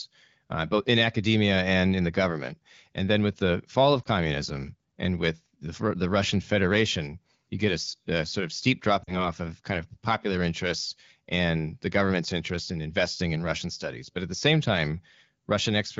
uh, both in academia and in the government. And then with the fall of communism and with the, the Russian Federation, you get a, a, sort of steep dropping off of kind of popular interests and the government's interest in investing in Russian studies. But at the same time, Russian